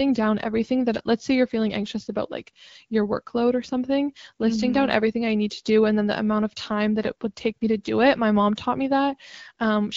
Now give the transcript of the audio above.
down everything that let's say you're feeling anxious about like your workload or something listing mm-hmm. down everything i need to do and then the amount of time that it would take me to do it my mom taught me that um,